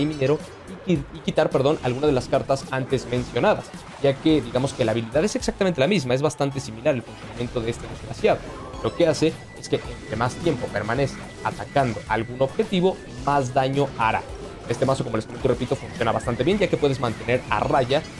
minero y, quitar, perdón, alguna de las cartas antes mencionadas, ya que digamos que la habilidad es exactamente la misma, es bastante similar el funcionamiento de este desgraciado. Lo que hace es que entre más tiempo permanezca atacando algún objetivo, más daño hará. Este mazo, como les repito, funciona bastante bien ya que puedes mantener a raya